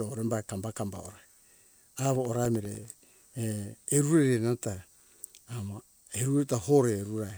orumbari kambai kambo ora awo ramore err iruri nanta hamo eruruta hore ruai